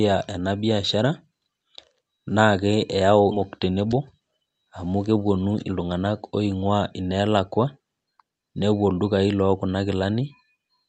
ena biashara, naake eyau kumok tenebo, amu keponu iltung'anak oing'ua ineelakua, nepuo ildukai lokuna kilani,